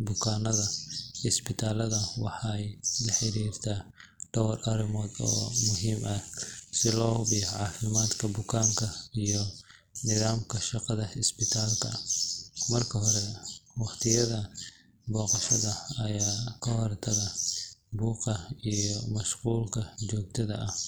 bukaannada isbitaalada waxay la xiriirtaa dhowr arrimood oo muhiim ah si loo hubiyo caafimaadka bukaanka iyo nidaamka shaqada isbitaalka. Marka hore, waqtiyada booqashada ayaa ka hortaga buuqa iyo mashquulka joogtada ah